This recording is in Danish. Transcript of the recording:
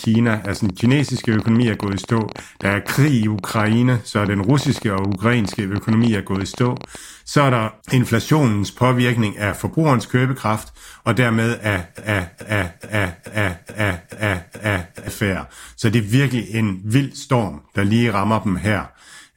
Kina, altså den kinesiske økonomi er gået i stå, der er krig i Ukraine, så er den russiske og ukrainske økonomi er gået i stå, så er der inflationens påvirkning af forbrugerens købekraft, og dermed af, indkøbsadfærd. Så det er virkelig en vild storm, der lige rammer dem her.